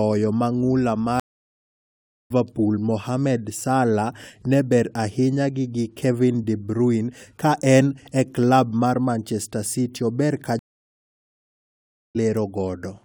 jaloyo mang'ula mar Liverpool Mohammed Salah ne ber ahinya gi gi Kevin De Bryune ka en e klab mar Manchester City ober ka lero godo.